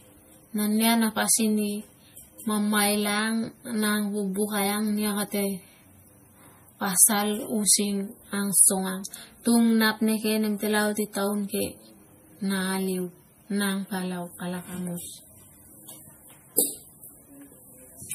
Na nia na pasin i mamaila ang na angvubukai ang nia kate pasal using angsongo ang. Tung nap neke nem te la ol si taun ke na aliu. Nang palau kala kamus.